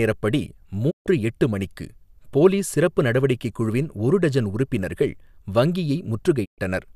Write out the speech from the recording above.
நேரப்படி மூன்று எட்டு மணிக்கு போலீஸ் சிறப்பு நடவடிக்கைக் குழுவின் ஒரு டஜன் உறுப்பினர்கள் வங்கியை முற்றுகையிட்டனர்.